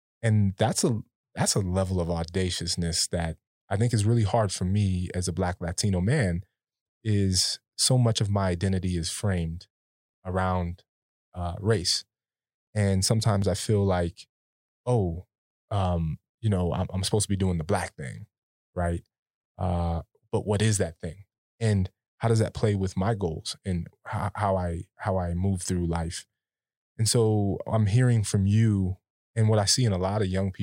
And that's a that's a level of audaciousness that I think is really hard for me as a black Latino man is so much of my identity is framed around uh, race. And sometimes I feel like, oh, um, you know, I'm, I'm, supposed to be doing the black thing, right? Uh, but what is that thing? And how does that play with my goals and how, how I how I move through life? And so I'm hearing from you and what I see in a lot of young